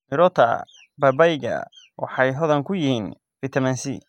Mirota babayga waxay hodan ku yihiin fitamiin C.